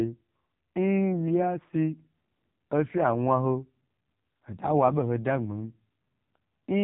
nwiya si ofi wan ho, hota wa bohoda gbma